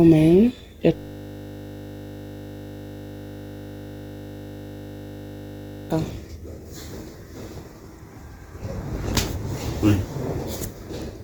Murkomen, Jatend ka.